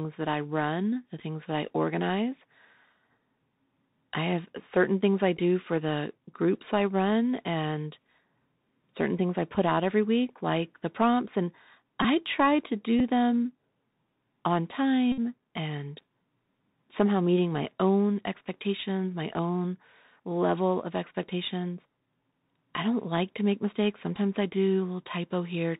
that I run, the things that I organize, I have certain things I do for the groups I run and certain things I put out every week, like the prompts. And I try to do them on time and somehow meeting my own expectations, my own level of expectations. I don't like to make mistakes. Sometimes I do a little typo here,